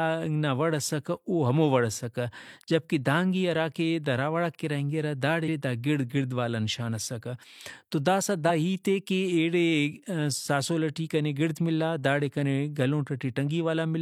لکھانا وڑ اسکہ او ہمو وڑ اسکہ جبکہ دانگی ہراکہ دراوڑاک کہ رہینگرہ داڑے ارے دا گڑد گڑد والا نشان اسکہ تو داسہ ہیتے کہ ایڑے ساسول ٹی کنے گڑد مِلا داڑے کنے گلونٹ ٹی ٹنگی والا